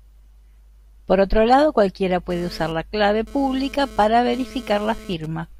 Por otro lado cualquiera puede usar la clave pública para verificar la firma.